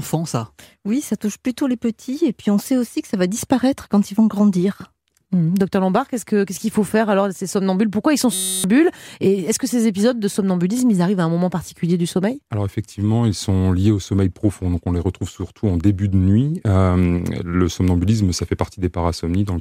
enfants, ça. Oui, ça touche plutôt les petits. Et puis on sait aussi que ça va disparaître quand ils vont grandir. Mmh. Docteur Lombard, qu'est-ce qu'il faut faire alors de ces somnambules Pourquoi ils sont somnambules Et est-ce que ces épisodes de somnambulisme, ils arrivent à un moment particulier du sommeil Alors effectivement, ils sont liés au sommeil profond, donc on les retrouve surtout en début de nuit. Euh, le somnambulisme, ça fait partie des parasomnies dans